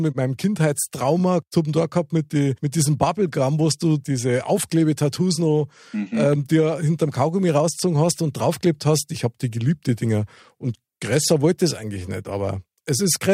mit meinem Kindheitstrauma zum Tor gehabt, mit, die, mit diesem Bubblegram, wo du diese Aufklebetattoos noch mhm. ähm, dir hinterm Kaugummi rausgezogen hast und draufklebt hast. Ich habe die geliebte Dinger. Und Gresser wollte es eigentlich nicht, aber es ist